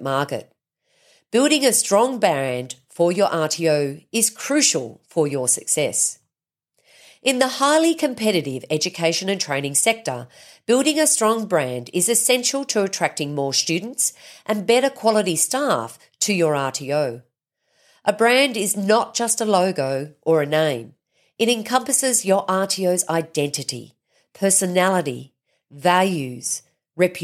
market. Building a strong brand for your RTO is crucial for your success. In the highly competitive education and training sector, building a strong brand is essential to attracting more students and better quality staff to your RTO. A brand is not just a logo or a name. It encompasses your RTO's identity, personality, values,